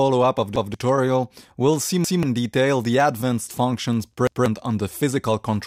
follow-up of the tutorial, we'll see more in detail the advanced functions present on the physical